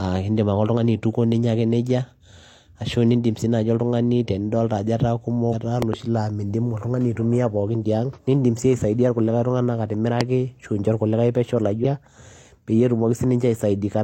Idim aitukuo ninyaa nejia ashuaa isaidia ilkulikae tunganak idim sii aishoo lele latia peshoo peyiee